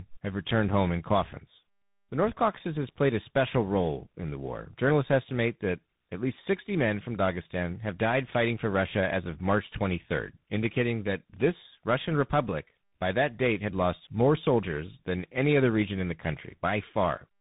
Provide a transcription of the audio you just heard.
have returned home in coffins. The North Caucasus has played a special role in the war. Journalists estimate that at least 60 men from Dagestan have died fighting for Russia as of March 23rd, indicating that this Russian republic by that date had lost more soldiers than any other region in the country, by far.